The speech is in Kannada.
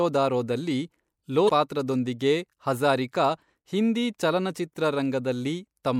ದಾರೊದಲ್ಲಿ ಪಾತ್ರದೊಂದಿಗೆ ಹಜಾ಼ರಿಕಾ ಹಿಂದಿ ಚಲನಚಿತ್ರರಂಗದಲ್ಲಿ ತಮ್ಮ